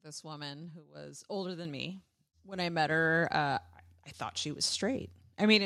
this woman who was older than me. When I met her, uh, I thought she was straight. I mean,